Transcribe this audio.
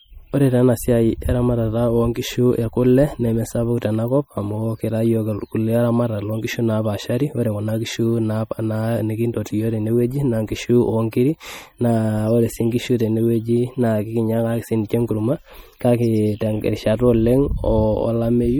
Ore enasiai eramatare onkishu ekule nemesapuk tenakop amu kira yiok irkulie aramatakb ontokitin napaashari, ore kuna kishu na nikintoki yiok tenewueji na nkishu onkirik na ore si nkishu tenewueji na kake terishata oleng olameyu